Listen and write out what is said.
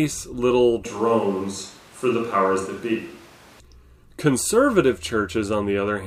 little drones for the powers that be. Conservative churches, on the other